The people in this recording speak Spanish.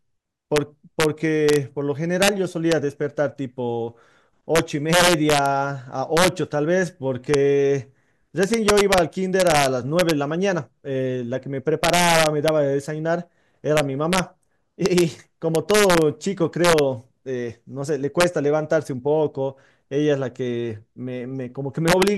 por- porque por lo general yo solía despertar tipo ocho y media a ocho tal vez, porque recién yo iba al kinder a las nueve de la mañana. Eh, la que me preparaba, me daba de desayunar, era mi mamá. Y, y como todo chico, creo, eh, no sé, le cuesta levantarse un poco. Ella es la que me, me- como que me